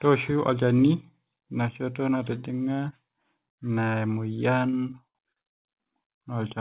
tooshu olchani ina shoto natijinga ina mweyian moolchamba